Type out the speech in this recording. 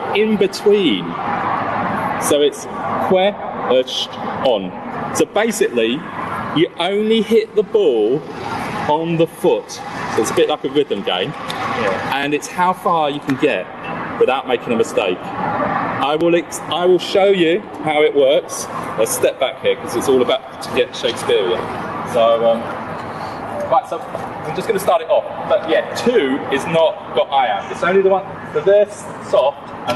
in between. So it's que on. So basically, you only hit the ball on the foot. So it's a bit like a rhythm game. Yeah. And it's how far you can get without making a mistake. I will, ex- I will show you how it works. Let's step back here because it's all about to get Shakespearean. So, um, right, so I'm just going to start it off. But yeah, two is not got I am. It's only the one, so they're soft and